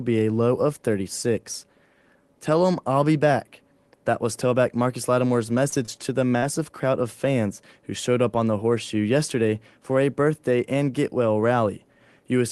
be a low of 36. Tell them I'll be back. That was tailback Marcus Lattimore's message to the massive crowd of fans who showed up on the horseshoe yesterday for a birthday and get well rally. USC